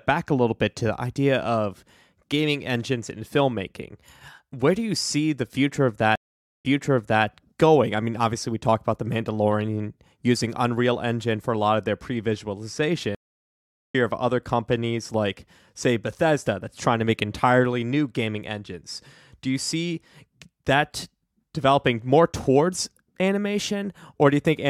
back a little bit to the idea of gaming engines in filmmaking, where do you see the future of that going? I mean, obviously, we talk about The Mandalorian using Unreal Engine for a lot of their pre visualization. hear of other companies like, say, Bethesda that's trying to make entirely new gaming engines. Do you see that developing more towards animation, or do you think